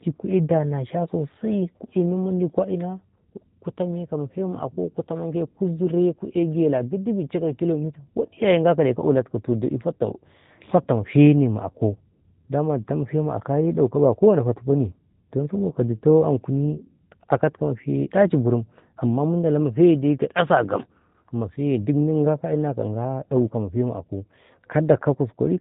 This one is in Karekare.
ku'yai danasha sosai ku'yai memandi kwala ina ku tame ka murna ku tamenkaye ku zure kuƙyei gela gidi biche ka kilometa wadi yaye ngwa kalekaw ulawtukaw toh daƙyu fatta mafene ma akaw dama ditoh fatta mafema akaw ai ɗauko ko wana mati bane dan saboka ditoh anfani akaw tuko mafeye ɗachi burin amma mu ndalaw mefeyi dai gaɗasi agam mafeyi dite ngwa memman ka ina ka ngwa ɗawu ka mafem a akaw kaddau ka yardi